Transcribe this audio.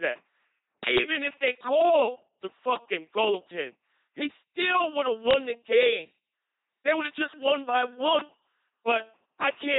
that? Even if they called the fucking goaltend, he still would have won the game. They would have just won by one. But I can't